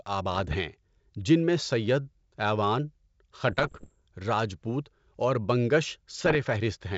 آباد ہیں جن میں سید، اعوان، خٹک، راجپوت اور بنگش سرفہرست ہیں۔